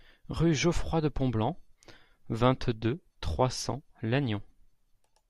Rue Geoffroy de Pontblanc, vingt-deux, trois cents Lannion